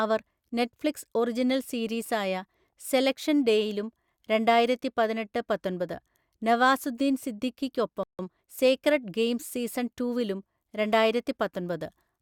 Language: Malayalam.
അവര്‍ നെറ്റ്ഫ്ലിക്സ് ഒറിജിനൽ സീരീസായ 'സെലക്ഷൻ ഡേ'യിലും (രണ്ടായിരത്തി പതിനെട്ട് – പത്തൊന്‍പത്) നവാസുദ്ദീൻ സിദ്ദിഖിയ്‌ക്കൊപ്പം 'സേക്രഡ് ഗെയിംസ് സീസൺ റ്റു'വിലും (രണ്ടായിരത്തി പത്തൊന്‍പത്)